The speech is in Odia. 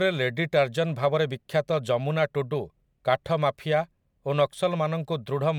ଲେଡି ଟାର୍ଜନ୍ ଭାବରେ ବିଖ୍ୟାତ ଯମୁନା ଟୁଡୁ କାଠ ମାଫିଆ ଓ ନକ୍ସଲମାନଙ୍କୁ ଦୃଢ଼